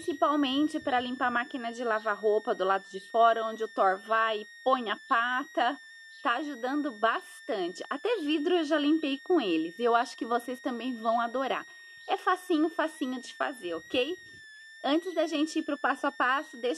principalmente para limpar a máquina de lavar roupa do lado de fora, onde o Thor vai e põe a pata. Tá ajudando bastante. Até vidro eu já limpei com eles. E eu acho que vocês também vão adorar. É facinho, facinho de fazer, ok? Antes da gente ir para o passo a passo, deixa